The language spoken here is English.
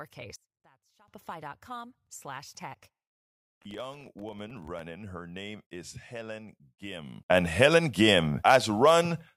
lowercase. That's shopify.com slash tech. Young woman running. Her name is Helen Gym. And Helen Gym has run